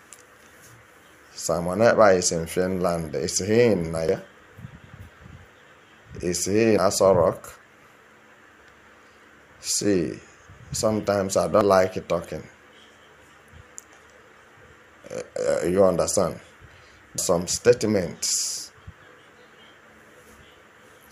Simon Ekpa is in Finland. Is he in Nigeria? Is he Aso Rock? See, sometimes I don't like talking. Uh, uh, you understand? some statements